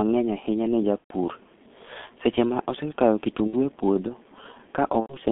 mangeny ahinya ne japur. Seche ma osekao kitungu e puohdo, ka ouse